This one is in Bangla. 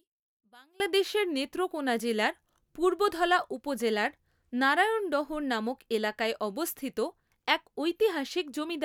বাংলাদেশের নেত্রকোণা জেলার পূর্বধলা উপজেলার নারায়ণডহর নামক এলাকায় অবস্থিত এক ঐতিহাসিক জমিদার